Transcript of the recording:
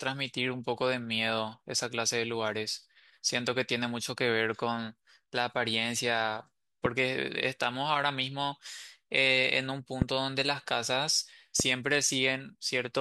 transmitir un poco de miedo esa clase de lugares. Siento que tiene mucho que ver con la apariencia, porque estamos ahora mismo eh, en un punto donde las casas siempre siguen ciertos